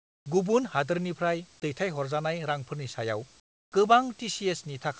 गुबुन हादोरनिफ्राय दैथायहरजानाय रांफोरनि सायाव गोबां टि.सि.एस.नि